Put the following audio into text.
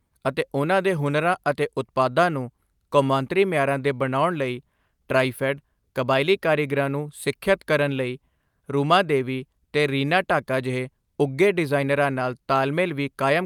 ਅਤੇ ਉਨ੍ਹਾਂ ਦੇ ਹੁਨਰਾਂ ਅਤੇ ਉਤਪਾਦਾਂ ਨੂੰ ਕੌਮਾਂਤਰੀ ਮਿਆਰਾਂ ਦੇ ਬਣਾਉਣ ਲਈ ਟਰਾਈਫ਼ੈੱਡ ਕਬਾਇਲੀ ਕਾਰੀਗਰਾਂ ਨੂੰ ਸਿੱਖਿਅਤ ਕਰਨ ਲਈ ਰੁਮਾ ਦੇਵੀ ਤੇ ਰੀਨਾ ਢਾਕਾ ਜਿਹੇ ਉੱਘੇ ਡਿਜ਼ਾਇਨਰਾਂ ਨਾਲ ਤਾਲਮੇਲ ਵੀ ਕਾਇਮ